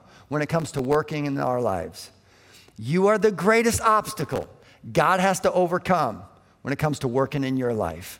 when it comes to working in our lives. You are the greatest obstacle God has to overcome when it comes to working in your life.